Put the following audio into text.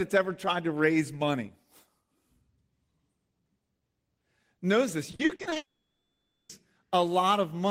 that's ever tried to raise money knows this. You can a lot of